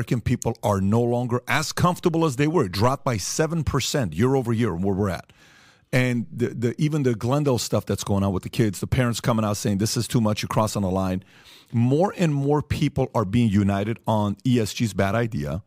people are no longer as comfortable as they were, dropped by 7% year over year where we're at. And the, the, even the Glendale stuff that's going on with the kids, the parents coming out saying, this is too much, you cross on the line. More and more people are being united on ESG's bad idea.